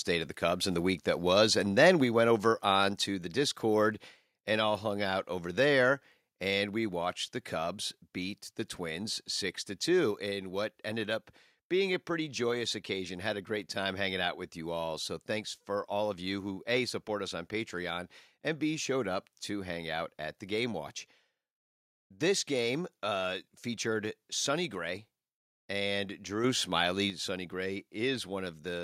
state of the Cubs and the week that was. And then we went over on to the Discord and all hung out over there. And we watched the Cubs beat the Twins six to two in what ended up being a pretty joyous occasion. Had a great time hanging out with you all. So thanks for all of you who A, support us on Patreon, and B, showed up to hang out at the Game Watch. This game uh, featured Sonny Gray and Drew Smyly, Sonny Gray, is one of the